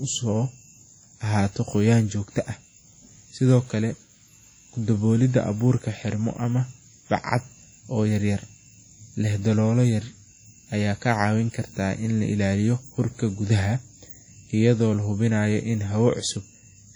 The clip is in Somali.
bacad yaryar ayaa kaa cawin karta ina la ilaaliyo haraka gudaha.